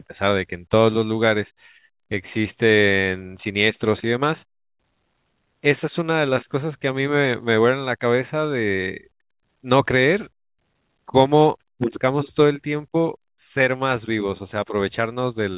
pesar de que en todos los lugares existen siniestros y demás, esa es una de las cosas que a mí me, me vuelan la cabeza de no creer cómo buscamos todo el tiempo ser más vivos, o sea, aprovecharnos del,